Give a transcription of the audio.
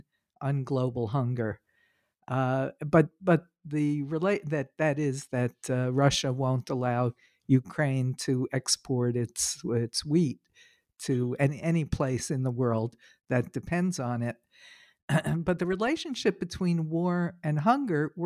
on global hunger. Uh, but but the relate that that is that uh, Russia won't allow Ukraine to export its its wheat to any, any place in the world that depends on it. but the relationship between war and hunger